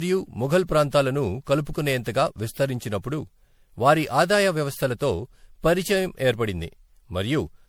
మరియు మొఘల్ ప్రాంతాలను కలుపుకునేంతగా విస్తరించినప్పుడు, వారి ఆదాయ వ్యవస్థలతో పరిచయం ఏర్పడింది మరియు